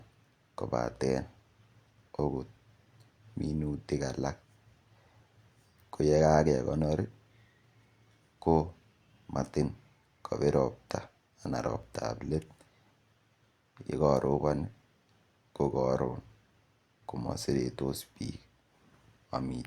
kobaten agot minutik ko ye kagekonor ko motin kobir ropta anan roptab let ye korobon komoseretos biik